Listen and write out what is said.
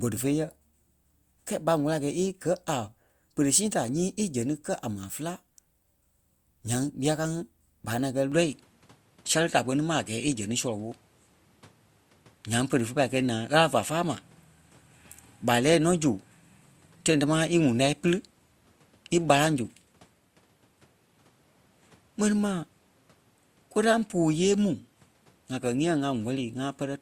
bɔlu fé yɛ̂. Kɛ́ɛ ɓa wɛli a gɛɛ í gɛ a pere sii da nyii í sɛŋ tí kɛ̀ a maa féla nyaŋ ɓîa káa ŋí ɓa naa kɛ́ lɔ̀ɔi sale ta kpɛ́ni ma a gɛɛ í zɛŋ tí sɔlɔ ɓo nyaŋ pere fe pâi kɛ̂i naa Ɣâla và fàa ma. ɓa lɛ́ɛ nɔ́ zu tãi támaa íŋuŋ la ípili, íkparaŋ zu. Mɛnii ma koraŋ puu yêei mu ŋa kɛ́ ŋa ŋwɛli ŋa pɛrɛ